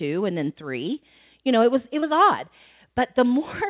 two and then three you know it was it was odd but the more,